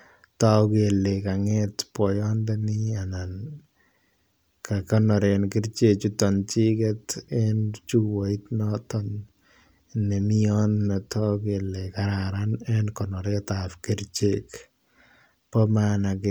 tagu kele kanget boyot ndani anan kekonoren kerchek chuton chiket en chebait noton nemiyon Kotaku Kole kararan mising en konoret ab kerchek bamaana